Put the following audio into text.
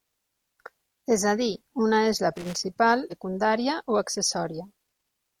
És a dir, una és la principal secundària o accessòria.